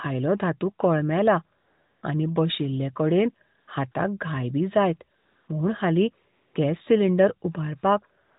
भायलो धातू कळमेला आनी बशिल्लेकडेन हाताक घाय बी जायत म्हूण हालीं गॅस सिलिंडर उबारपाक